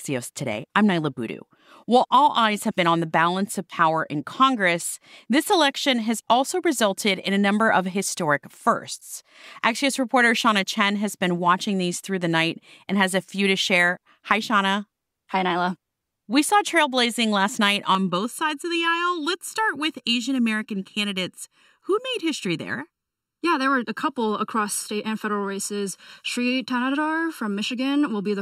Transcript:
Axios today. I'm Nyla Boodoo. While all eyes have been on the balance of power in Congress, this election has also resulted in a number of historic firsts. Axios reporter Shauna Chen has been watching these through the night and has a few to share. Hi, Shauna. Hi, Nyla. We saw trailblazing last night on both sides of the aisle. Let's start with Asian American candidates. Who made history there? Yeah, there were a couple across state and federal races. Shri Thanedar from Michigan will be the